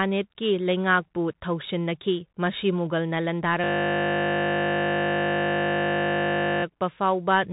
ꯁꯨꯜꯇꯥꯅꯦꯠꯀꯤ ꯂꯩꯉꯥꯛꯄꯨ ꯊꯧꯁꯤꯟꯅꯈꯤ, ꯃꯁꯤ ꯃꯨꯘꯜꯅ ꯂꯥꯟꯗꯥꯔꯛꯄ ꯐꯥꯎꯕ